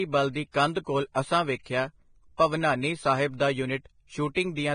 ਦੀ ਕੰਧ ਕੋਲ ਅਸਾਂ ਵੇਖਿਆ, ਭਵਨਾਨੀ ਸਾਹਿਬ ਦਾ ਯੁਨਿਟ ਸ਼ੂਟਿੰਗ ਦੀਆਂ